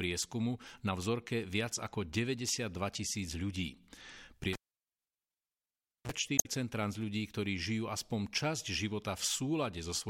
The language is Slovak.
prieskumu na vzorke viac ako 92 tisíc ľudí. Prieskum 94% trans ľudí, ktorí žijú aspoň časť života v súlade so svojou